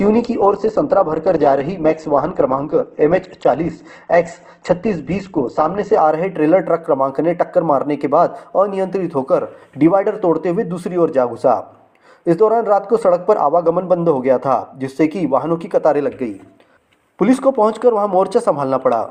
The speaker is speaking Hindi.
सिवनी की ओर से संतरा भरकर जा रही मैक्स वाहन क्रमांक एम एच चालीस एक्स छत्तीस बीस को सामने से आ रहे ट्रेलर ट्रक क्रमांक ने टक्कर मारने के बाद अनियंत्रित होकर डिवाइडर तोड़ते हुए दूसरी ओर जा घुसा इस दौरान रात को सड़क पर आवागमन बंद हो गया था जिससे कि वाहनों की कतारें लग गई पुलिस को पहुंचकर वहां मोर्चा संभालना पड़ा